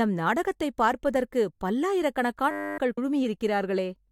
நம் நாடகத்தைப் பார்ப்பதற்கு பல்லாயிரக்கணக்கான மக்கள் குழுமி இருக்கிறார்களே